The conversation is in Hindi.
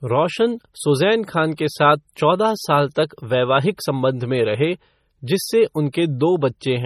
रोशन सुज़ैन खान के साथ चौदह साल तक वैवाहिक संबंध में रहे, जिससे उनके दो बच्चे